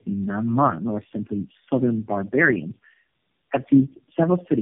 the Nanman or simply Southern Barbarians, had seized several cities